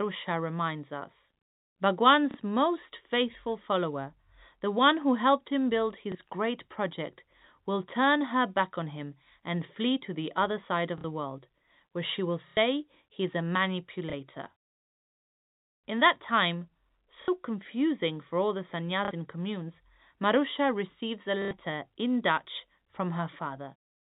Maroesja reminds us. Bhagwan's most faithful follower, the one who helped him build his great project, will turn her back on him and flee to the other side of the world, where she will say he is a manipulator. In that time, so confusing for all the sannyasin communes, Maroesja receives a letter in Dutch from her father.